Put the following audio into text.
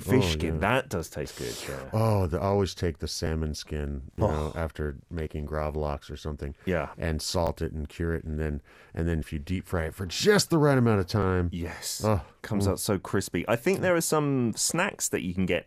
fish oh, skin. Yeah. That does taste good. Yeah. Oh, I always take the salmon skin, you oh. know, after making gravlax or something. Yeah. And salt it and cure it and then and then if you deep fry it for just the right amount of time. Yes. Oh, comes mm. out so crispy. I think hmm. there are some snacks that you can get